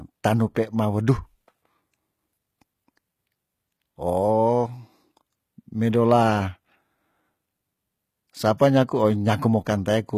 tanu pe maweduh oh medola sapa nyaku oin nyaku mo kean te eku